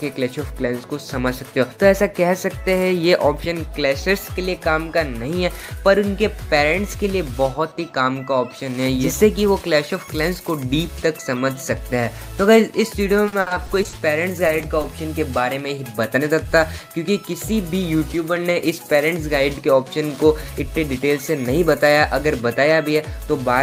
clash of Clans को समझ सकते हो तो ऐसा कह सकते हैं ये ऑप्शन क्लैशर्स के लिए काम का नहीं है पर उनके पेरेंट्स के लिए बहुत ही काम का ऑप्शन है जिससे कि वो क्लैश ऑफ क्लैंस को डीप तक समझ सकते हैं तो अगर इस वीडियो में मैं आपको इस पेरेंट्स गाइड का ऑप्शन के बारे में ही बताने सकता क्योंकि किसी भी यूट्यूबर ने इस पेरेंट्स गाइड के ऑप्शन को इतने डिटेल से नहीं बताया अगर बताया भी है तो बार